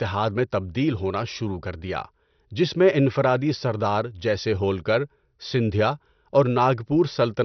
اِتحاد میں تبدیل ہونا شروع کر دیا، جس میں انفرادی سردار جیسے ہولکر، سندھیا اور ناگپورسلطنت